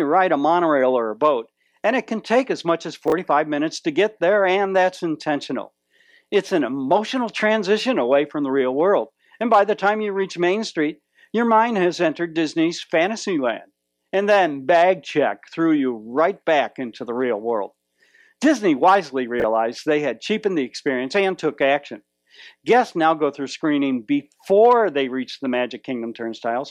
ride a monorail or a boat, and it can take as much as 45 minutes to get there, and that's intentional. It's an emotional transition away from the real world, and by the time you reach Main Street, your mind has entered Disney's fantasy land, and then bag check threw you right back into the real world. Disney wisely realized they had cheapened the experience and took action. Guests now go through screening before they reach the Magic Kingdom turnstiles,